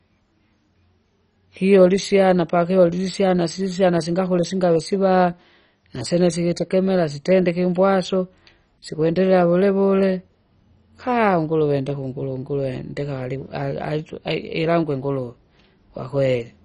hiyo lisyana pakio lilisyana sisyana singakule singawe siva, nasyene sikitekemera sitendeke ibwaso sikwendelela vulevule kaa! nguruve ndeke ungulu ungurwe ndeka ali- ali- alich- ai- ilangwe nguruwe, kwakeli.